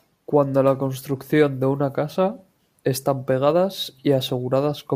Cuando la construcción de una casa, están pegadas y aseguradas con